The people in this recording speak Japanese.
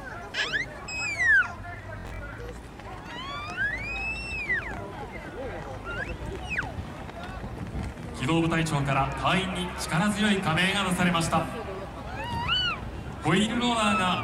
機動部隊長から隊員に力強い加盟がなされましたホイールローラ